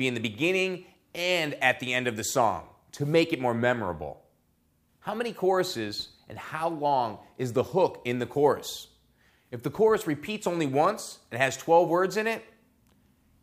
be in the beginning and at the end of the song to make it more memorable. How many choruses and how long is the hook in the chorus? If the chorus repeats only once and has 12 words in it,